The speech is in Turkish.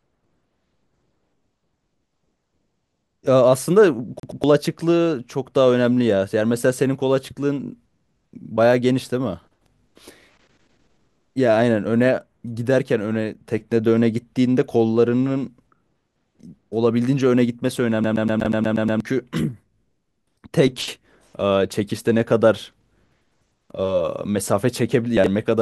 Ya aslında kol açıklığı çok daha önemli ya. Yani mesela senin kol açıklığın bayağı geniş değil mi? Ya aynen öne giderken öne teknede öne gittiğinde kollarının olabildiğince öne gitmesi önemli. Çünkü tek e, çekişte ne kadar e, mesafe çekebilir yani ne